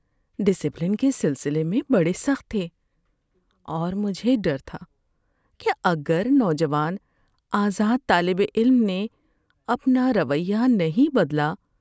discipline کے سلسلے میں بڑے سخت تھے، اور مجھے ڈر تھا کہ اگر نوجوان آزاد طالب علم نے اپنا رویہ نہیں بدلا